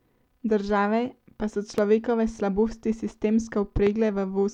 Države pa so človekove slabosti sistemsko vpregle v voz